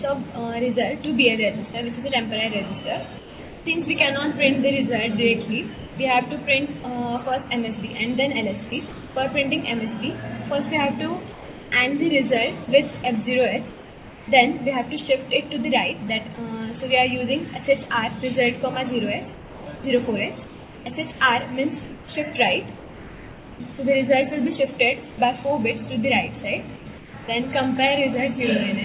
of uh, result to bl register which is a temporary register since we cannot print the result directly we have to print uh, first msb and then lsb for printing msb first we have to and the result with f0h then we have to shift it to the right that uh, so we are using shr result comma 0h 04H. SHR means shift right. So the result will be shifted by 4 bits to the right side. Then compare result 09H.